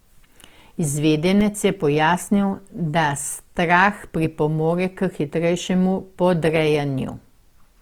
Izvedenec je pojasnil, da strah pripomore k hitrejšemu podrejanju.